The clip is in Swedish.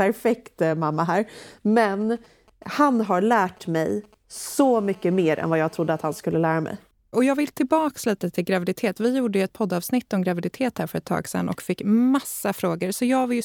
perfekt eh, mamma här. Men han har lärt mig så mycket mer än vad jag trodde att han skulle lära mig. Och jag vill tillbaka lite till graviditet. Vi gjorde ett poddavsnitt om graviditet här för ett tag sedan och fick massa frågor. Så jag vill ju